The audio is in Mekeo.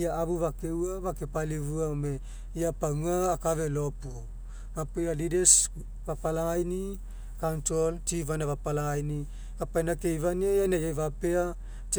ia afu fakeuga fakepalifua gome ia a pagua aka felo puo. Gapuo ia leaders fapalagaini'i council cheif gaina fapalagaini'i kapaina keifania aga ainaiai fapea.